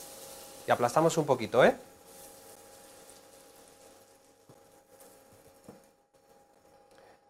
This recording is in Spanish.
Y aplastamos un poquito, ¿eh?